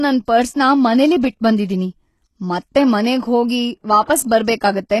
ನನ್ ಪರ್ಸ್‌ನ ಮನೆಲೇ ಬಿಟ್ಬಂದಿದೀನಿ. ಮತ್ತೆ ಮನೆಗ್ ಹೋಗಿ ವಾಪಸ್ ಬರ್ಬೇಕಾಗತ್ತೆ